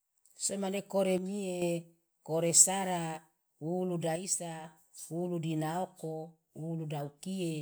so mane koremie koresara wuwulu daisa wuwulu dina oko wuwulu daukiye.